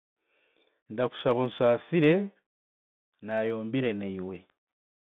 Ndakushaba onsaasire, naayombire naiwe.